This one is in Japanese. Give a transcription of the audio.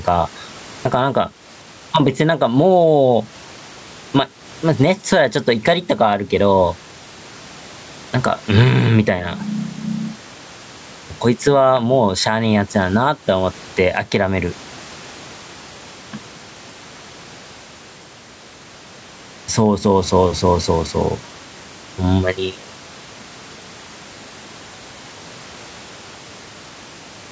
か。なんか、なんか、まあ別になんかもう、まあ、まあね、そりゃちょっと怒りとかあるけど、なんか、うーん、みたいな。こいつはもうしゃあねえやつやなって思って諦める。そうそうそうそうそうそう。ほんまに。